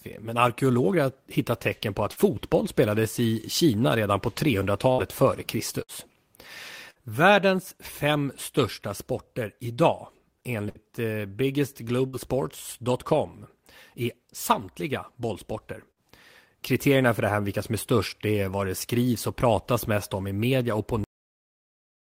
vi. Men arkeologer har hittat tecken på att fotboll spelades i Kina redan på 300-talet före Kristus. Världens fem största sporter idag enligt eh, biggestglobalsports.com är samtliga bollsporter. Kriterierna för det här, vilka som är störst, det är vad det skrivs och pratas mest om i media och på